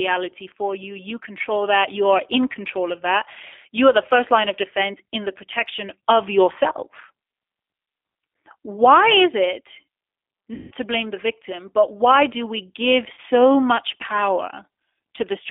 reality for you. You control that. You are in control of that. You are the first line of defense in the protection of yourself. Why is it, to blame the victim, but why do we give so much power to the